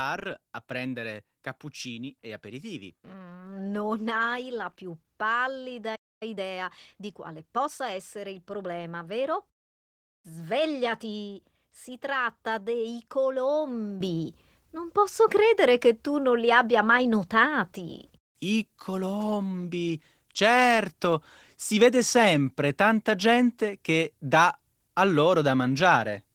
bar a prendere cappuccini e aperitivi. Mm, non hai la più pallida idea di quale possa essere il problema, vero? Svegliati! Si tratta dei colombi. Non posso credere che tu non li abbia mai notati. I colombi. Certo, si vede sempre tanta gente che dà a loro da mangiare.